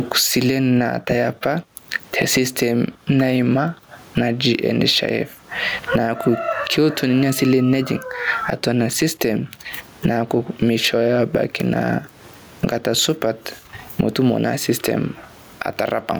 isilen naatae apa te system naima apa naji NHIF. Niaku kelotu ninye esile nejing atua ena system niaku mishooyo ebaiki naa enkata supat metumo naa system aterrepa